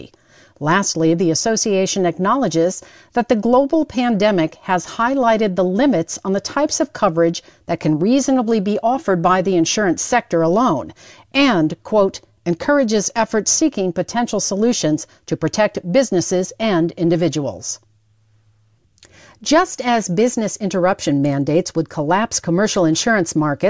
Lastly, the association acknowledges that the global pandemic has highlighted the limits on the types of coverage that can reasonably be offered by the insurance sector alone and, quote, encourages efforts seeking potential solutions to protect businesses and individuals. Just as business interruption mandates would collapse commercial insurance markets,